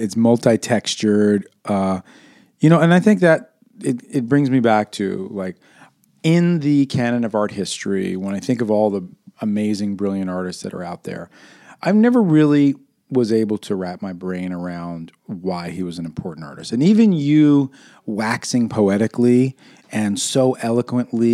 it's multi textured. Uh, you know, and I think that it, it brings me back to like in the canon of art history, when I think of all the amazing, brilliant artists that are out there, I've never really was able to wrap my brain around why he was an important artist. And even you waxing poetically and so eloquently,